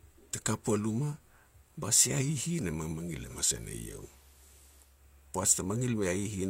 te kap u a luma ba sia hihin e mamangil hamas e ne eiau. Poaj te mangil mea hihin